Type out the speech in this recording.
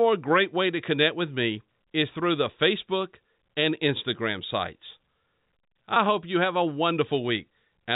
more great way to connect with me is through the Facebook and Instagram sites. I hope you have a wonderful week, and